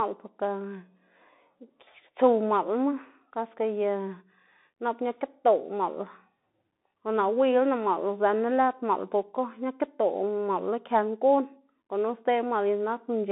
maꞌl porke stsuw maꞌlma kaska ye nap ñagkedoꞌ maꞌl. Naꞌ uwiylaná maꞌl uzënná lëd maꞌl bokga ñagkedoꞌ maꞌl lo këná gon gunu sdzeꞌbná lo maꞌl y nak mc̲h̲ag